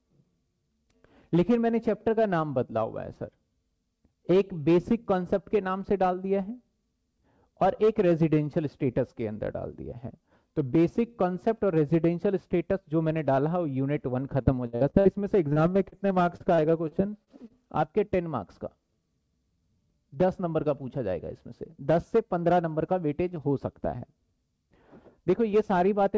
लेकिन मैंने चैप्टर का नाम बदला हुआ है सर एक बेसिक कॉन्सेप्ट के नाम से डाल दिया है और एक रेजिडेंशियल स्टेटस के अंदर डाल दिया है तो बेसिक कॉन्सेप्ट और रेजिडेंशियल स्टेटस जो मैंने डाला है वो यूनिट वन खत्म हो जाएगा सर इसमें से एग्जाम में कितने मार्क्स का आएगा क्वेश्चन आपके टेन मार्क्स का दस नंबर का पूछा जाएगा इसमें से दस से पंद्रह नंबर का वेटेज हो सकता है देखो ये सारी बातें